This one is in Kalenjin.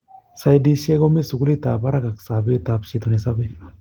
sidesiek komii sukulit ap parak ak sapet ap chito nesapei